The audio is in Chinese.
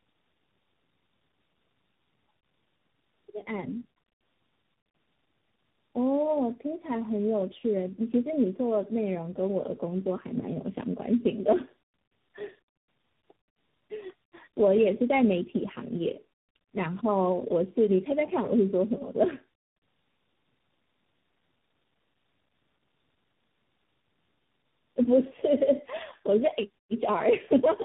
接案。哦，听起来很有趣诶。其实你做的内容跟我的工作还蛮有相关性的。我也是在媒体行业，然后我是，你猜猜看我是做什么的？不是，我是 HR。